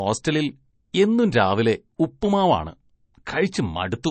ഹോസ്റ്റലില്‍ എന്നും രാവിലെ ഉപ്പുമാവ് ആണ്, കഴിച്ച് മടുത്തു.